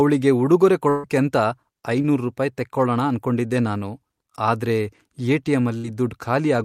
ಅವ್ಳಿಗೆ ಉಡುಗೊರೆ ಕೊಡೋಕ್ಕೇಂತ ಐನೂರ್ ರೂಪಾಯಿ ತೆಕ್ಕೊಳಣ ಅನ್ಕೊಂಡಿದ್ದೆ ನಾನು, ಆದ್ರೆ ಎಟಿಮ್ ಅಲ್ಲಿ ದುಡ್ಡ್ ಖಾಲಿ